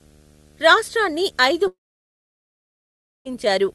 రాష్ట్రాన్ని ఐదు విభజించారు.